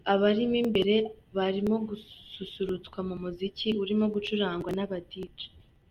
Abarimo imbere barimo gususurutswa mu muziki urimo gucurangwa n'aba Djs.